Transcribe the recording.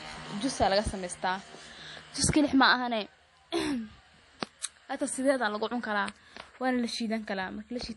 jus aa laga sameeysta ,jus keli ma ahane xata sided aa lugu cuni karaa wana lashiidani karaa, markii lashiito